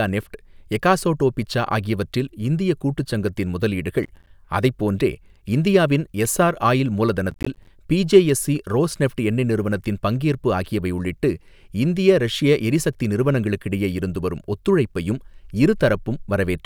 யூர்யாநெஃப்ட் எகாஸோடோபிச்சா ஆகியவற்றில் இந்திய கூட்டுச் சங்கத்தின் முதலீடுகள், அதைப் போன்றே இந்தியாவின் எஸ்ஸார் ஆயில் மூலதனத்தில் பிஜேஎஸ்சி ரோஸ்நெஃப்ட் எண்ணெய் நிறுவனத்தின் பங்கேற்பு ஆகியவை உள்ளிட்டு இந்திய ரஷ்ஷிய எரிசக்தி நிறுவனங்களுக்கிடையே இருந்து வரும் ஒத்துழைப்பையும் இருதரப்பும் வரவேற்றன.